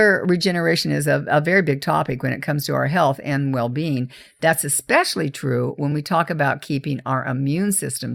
regeneration is a, a very big topic when it comes to our health and well being. That's especially true when we talk about keeping our immune system